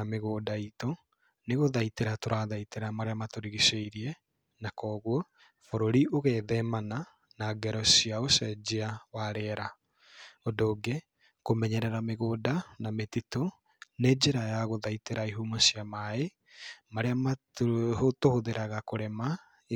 mĩgũnda itũ, nĩ gũthaitĩra tũrathaitĩra marĩa matũrigicĩirie na koguo bũrũri ũgethemana na ngero cia ũcenjia wa rĩera. Ũndũ ũngĩ, kũmenyerera mĩgũnda na mĩtitũ, nĩ njĩra ya gũthaitĩra ihumo cia maaĩ marĩa matũ, tũhũthĩraga kũrĩma,